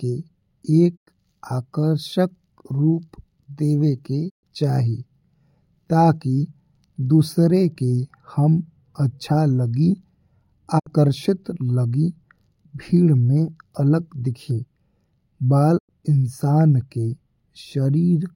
के एक आकर्षक रूप देवे के चाही ताकि दुसरे के हम अच्छा लगी, आकर्षित लगिन। भीड़ में अलग देखिन बाल इंसान के शरीर